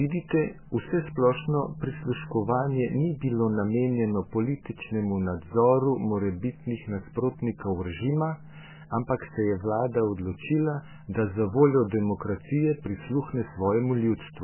Vidite, vsesplošno prisluškovanje ni bilo namenjeno političnemu nadzoru morebitnih nasprotnikov režima, ampak se je vlada odločila, da zavoljo demokracije prisluhne svojemu ljudstvu!